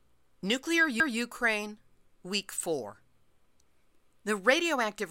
Nuclear Ukraine, Week 4. The radioactive